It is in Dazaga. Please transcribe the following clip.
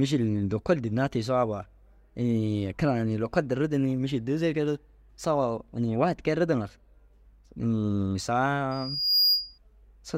mîšil ni lokol dînnaa tiisoo abbaa inii karaa ni lokol di ridi ni mîšil dêzer kee ru sa woo ini wahit kee ridiŋa ru inii saa sa